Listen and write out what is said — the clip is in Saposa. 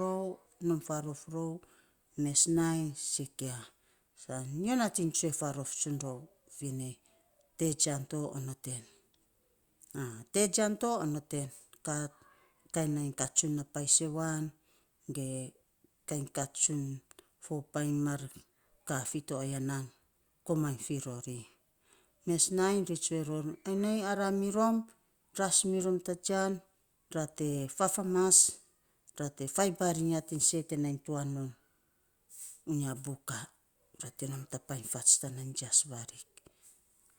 rou, nom faarof rou mes nainy sikia, san nyo nating tsue faarof tsun rou fi nei, tee jian to onot en. ah tee jian to onot en kaa kainy nai kat tsun a painy sewan ge kainy kat tsuiny fo painy mar kaa fi to aya nan koman fi rori. Mes nainy ri tsue ror anyi nai araa mirom ras mirom ta jian, ra te fafamas ra te faibaar iny ya ten sei te nai tuan non unya buka, ra te nom ta painy fats nai jias vaarik.